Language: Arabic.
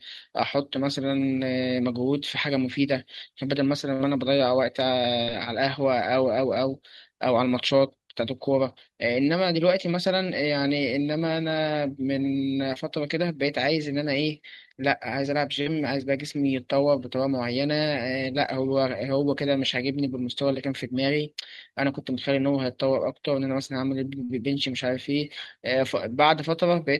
آه، احط مثلا آه، مجهود في حاجه مفيده عشان بدل مثلا ما انا بضيع وقت آه، على القهوه او او او او على الماتشات بتاعت الكوره آه، انما دلوقتي مثلا يعني انما انا من فتره كده بقيت عايز ان انا ايه لا عايز العب جيم عايز بقى جسمي يتطور بطريقه معينه آه لا هو هو كده مش عاجبني بالمستوى اللي كان في دماغي انا كنت متخيل ان هو هيتطور اكتر ان انا مثلا هعمل ب- بنش مش عارف ايه آه ف- بعد فتره بقيت